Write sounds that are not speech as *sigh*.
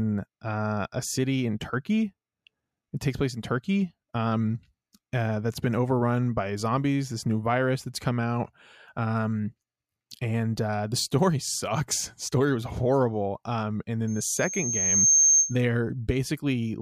in uh, a city in Turkey. It takes place in Turkey. Um, uh, that's been overrun by zombies, this new virus that's come out. Um, and uh, the story *laughs* sucks. The story was horrible. Um, and then the second game, they're basically